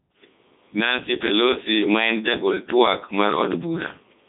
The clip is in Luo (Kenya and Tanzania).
Nancy Pelosi ma en jagol twak mar Od Bura,